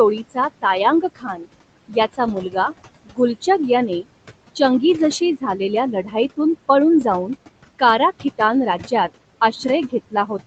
टोळीचा Tayang Khan याचा मुलगा गुलचग याने चंगीझशी झालेल्या लढाईतून पळून जाऊन कारा खितान राज्यात आश्रय घेतला होता.